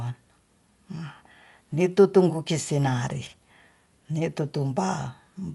itu tungkukis sinari nitu tumpal